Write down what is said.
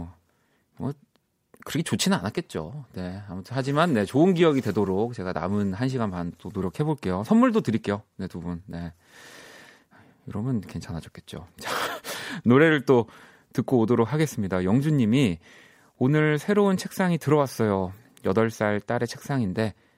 어뭐 그렇게 좋지는 않았겠죠. 네 아무튼 하지만 네 좋은 기억이 되도록 제가 남은 1 시간 반 또 노력해 볼게요. 선물도 드릴게요. 네 두 분. 네 이러면 괜찮아졌겠죠. 자 노래를 또 듣고 오도록 하겠습니다. 영준님이 오늘 새로운 책상이 들어왔어요. 8살 딸의 책상인데